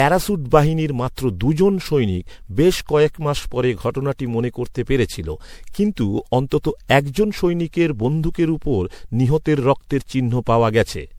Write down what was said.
প্যারাশুটবাহিনীর মাত্র দু'জন সৈনিক বেশ কয়েক মাস পরে ঘটনাটি মনে করতে পেরেছিল, কিন্তু অন্ততঃ একজন সৈনিকের বন্দুকের উপর নিহতের রক্তের চিহ্ন পাওয়া গেছে।